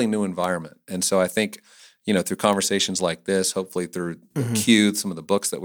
new environment. And so I think you know through conversations like this, hopefully through mm-hmm. Q, some of the books that